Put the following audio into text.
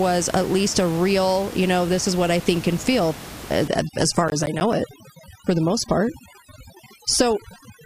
was at least a real, you know, this is what I think and feel uh, as far as I know it for the most part. So